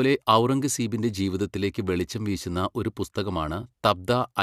ഔറംഗസീബിന്റെ ജീവിതത്തിലേക്ക് വെളിച്ചം വീശുന്ന ഒരു പുസ്തകമാണ് തബ്ദ